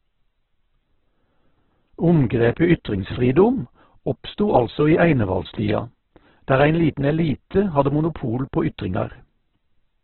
Omgrepet ytringsfridom oppstod altså i einevaldstida, der ein liten elite hadde monopol på ytringar.